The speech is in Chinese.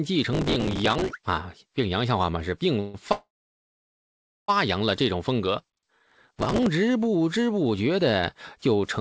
继承并扬啊并扬像话吗？是并发扬了这种风格。王直不知不觉的就成